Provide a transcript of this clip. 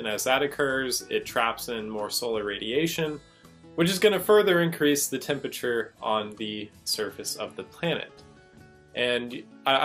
and as that occurs, it traps in more solar radiation, which is going to further increase the temperature on the surface of the planet. And I,